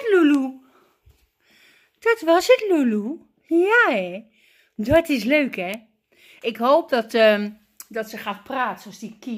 Lulu. Dat was het, Lulu. Ja, hè. Dat is leuk, hè. Ik hoop dat, ehm, dat ze gaat praten, zoals die